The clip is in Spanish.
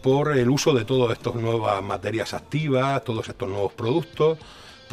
por el uso de todas estas nuevas materias activas, todos estos nuevos productos,